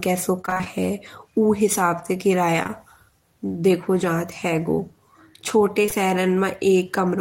कैसो का ह। ऊ हिसाब से किराया देखो जात हेगो। छोटे शहरन मा एक कमरो